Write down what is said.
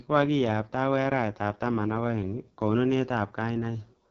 kakiyabta akoi arawetab taman aka aenge konunetab kainaik